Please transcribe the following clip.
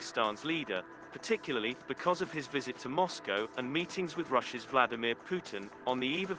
Pakistan's leader, particularly because of his visit to Moscow and meetings with Russia's Vladimir Putin on the eve of